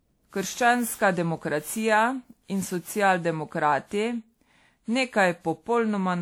Krščanska demokracija in socialdemokrati, nekaj popolnoma